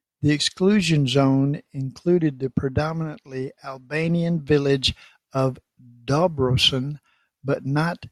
The exclusion zone included the predominantly Albanian village of Dobrosin, but not